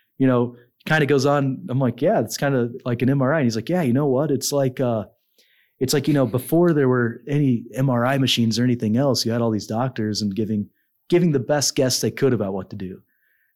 you know, kind of goes on. I'm like, yeah, it's kind of like an MRI. And he's like, yeah, you know what? It's like, uh, it's like, you know, before there were any MRI machines or anything else, you had all these doctors and giving, giving the best guess they could about what to do.